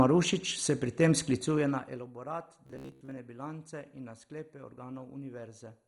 Marušič se pri tem sklicuje na elaborat delitvene bilance in na sklepe organov univerze.